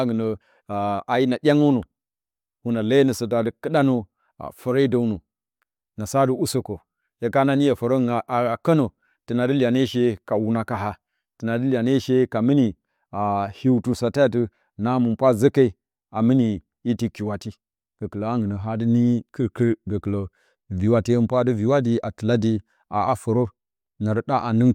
hangin nə a hina ɗyangəw nə, hwuna leyo nə satə ati kɨɗa nə fərerdəw nə, na sa ati usəkə hye kana niyo fərəngin a kənə, təna dɨ iya ne she ka wunaka ha, təna dɨ iyane she ka mɨni hwiutɨ sate atina həmɨn pwa a zə ke, a mɨni iti kyiwati, gəkɨlə hangɨn nə ha adɨ nɨnyi kɨrkɨr, gəkɨlə, viwate həmɨnp wa adi vɨwadi a tɨla di a ha fərə nadi ɗa ha nɨngtɨ